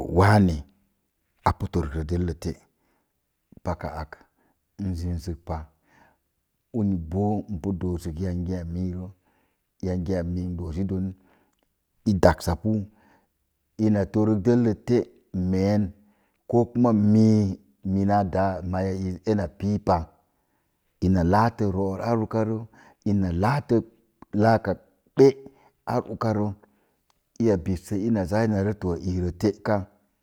wane a pu torrik rə dəlle teka n sinsək pa uni ipu dosək yangi a mii rə yangi mii i daksə pu ina torik dəllle meen ko mii ko mai a iz na pii pa, ina latə ko zo'or ar okarə ina latə laka ɓə iya bissei ina za ina tor ində te